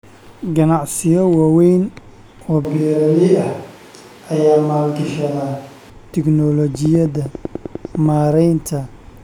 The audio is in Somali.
Ganacsiyo waaweyn oo beeraley ah ayaa maalgashada tignoolajiyada maareynta